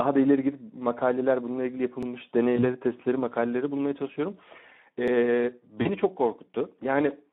Daha da ileri gidip makaleler, bununla ilgili yapılmış deneyleri, testleri, makaleleri bulmaya çalışıyorum. E, beni çok korkuttu. Yani